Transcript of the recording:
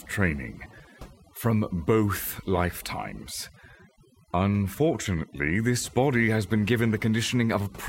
training from both lifetimes. Unfortunately, this body has been given the conditioning of a